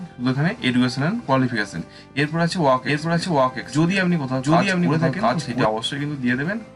শুধু এখানে education and qualification এরপর আছে ওয়ার্ক এক্সপিরিয়েন্স যদি আপনি কোথাও কাজ করে থাকেন তো সেটা অবশ্যই কিন্তু দিয়ে দেবেন